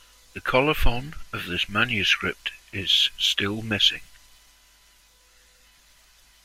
The colophon of this manuscript is still missing.